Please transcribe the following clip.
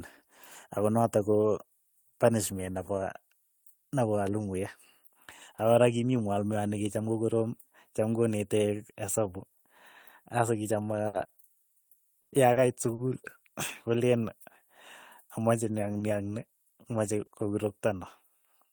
akonatok koo panishment nepo nepo walimuya, akora kimii mwalimoyot nekicham kokoroom, kicham koneteech hesapu ak kicham aa ya kait sukul koleen amache ni ak ni ak ni, mache kokirokto no,